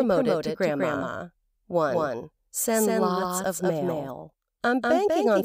promoted to grandma 1. Send lots of mail. I'm banking